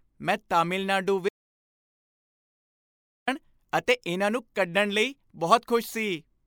ਮੈਂ ਤਾਮਿਲਨਾਡੂ ਅਤੇ ਇਹਨਾਂ ਨੂੰ ਕੱਢਣ ਲਈ ਬਹੁਤ ਖੁਸ਼ ਸੀ